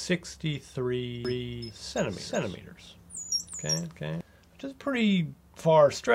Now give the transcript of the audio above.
63 centimeters. Okay. Which is pretty far stretch,